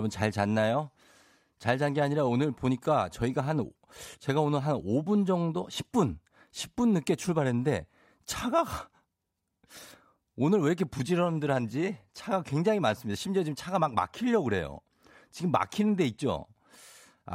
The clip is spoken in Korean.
잘 잤나요? 잘 잔 게 아니라 오늘 보니까 저희가 한, 제가 오늘 한 5분 정도? 10분? 10분 늦게 출발했는데 차가 오늘 왜 이렇게 부지런들한지 차가 굉장히 많습니다. 심지어 지금 차가 막 막히려고 그래요. 지금 막히는 데 있죠?